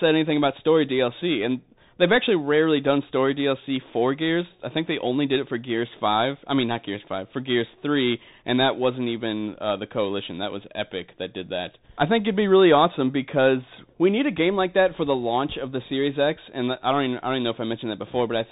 said anything about story DLC. And They've actually rarely done story DLC for Gears. I think they only did it for Gears 5. I mean, not Gears 5, for Gears 3, and that wasn't even uh, the Coalition. That was Epic that did that. I think it'd be really awesome because we need a game like that for the launch of the Series X. And I don't even, I don't even know if I mentioned that before, but I